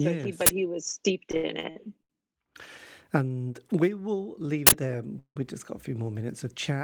Yes. But he, but he was steeped in it. And we will leave it there. We've just got a few more minutes of chat.